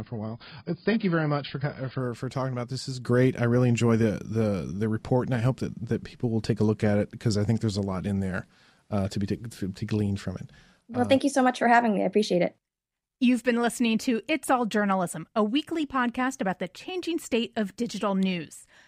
for a while. Uh, thank you very much for uh, for for talking about this. this. is great. I really enjoy the the the report, and I hope that that people will take a look at it because I think there's a lot in there uh, to be to, to, glean from it. Well, uh, thank you so much for having me. I appreciate it. You've been listening to It's All Journalism, a weekly podcast about the changing state of digital news.